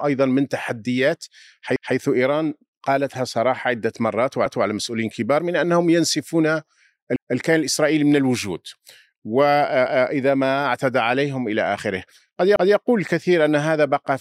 ايضا من تحديات حيث ايران قالتها صراحه عده مرات وعلى مسؤولين كبار من انهم ينسفون الكيان الاسرائيلي من الوجود واذا ما اعتدى عليهم الى اخره. قد يقول الكثير ان هذا بقى